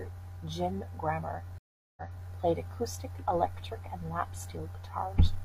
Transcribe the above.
Jim Grammer, played acoustic, electric, and lap steel guitars.